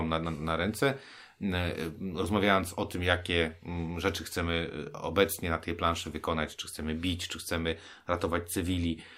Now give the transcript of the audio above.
na, na, na ręce, mm, rozmawiając o tym, jakie mm, rzeczy chcemy obecnie na tej planszy wykonać, czy chcemy bić, czy chcemy ratować cywili,